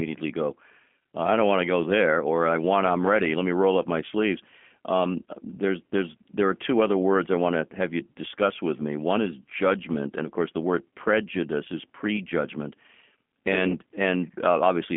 immediately go, "I don't want to go there," or "I want, I'm ready. Let me roll up my sleeves." Um, there's, there's, there are two other words I want to have you discuss with me. One is judgment, and of course, the word prejudice is prejudgment, and mm-hmm. and uh, obviously